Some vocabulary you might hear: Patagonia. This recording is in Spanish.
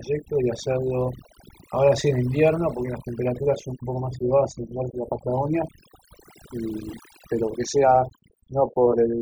trayecto y hacerlo ahora sí en invierno, porque las temperaturas son un poco más elevadas en el norte de la Patagonia, y, pero que sea no por eh,